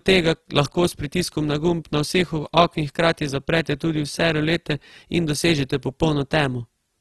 tega, lahko s pritiskom na gumb na vseh oknih hkrati zaprete tudi vse rolete in dosežete popolno temo.